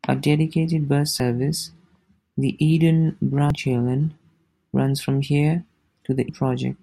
A dedicated bus service, the Eden Branchline, runs from here to The Project.